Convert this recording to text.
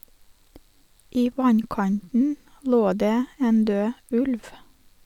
I vannkanten lå det en død ulv.